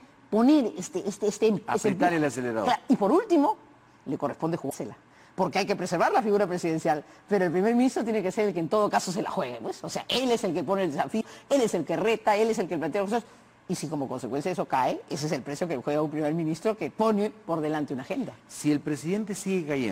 poner este... este, este, este el acelerador. y por último, le corresponde jugársela porque hay que preservar la figura presidencial, pero el primer ministro tiene que ser el que en todo caso se la juegue, pues. O sea, él es el que pone el desafío, él es el que reta, él es el que plantea cosas. Y si como consecuencia eso cae, ese es el precio que juega un primer ministro que pone por delante una agenda. Si el presidente sigue cayendo,